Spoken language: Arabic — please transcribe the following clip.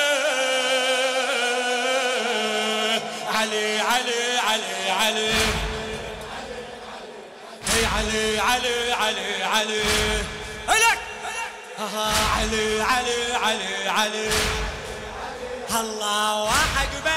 علي علي علي علي علي علي علي علي لك علي علي علي علي الله واحد